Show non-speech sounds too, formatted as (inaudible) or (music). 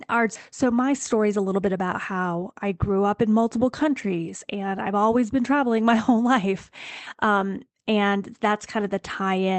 ours So my story is a little bit about how I grew up in multiple countries and I've always been traveling my (laughs) whole life. Um, and that's kind of the tie in,